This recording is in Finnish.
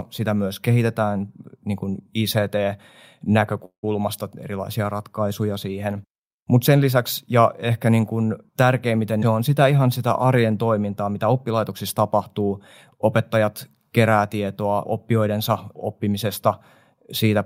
Sitä myös kehitetään niin kuin ICT-näkökulmasta erilaisia ratkaisuja siihen. Mutta sen lisäksi ja ehkä niin kun tärkeimmiten, se on sitä ihan sitä arjen toimintaa, mitä oppilaitoksissa tapahtuu. Opettajat kerää tietoa oppijoidensa oppimisesta, siitä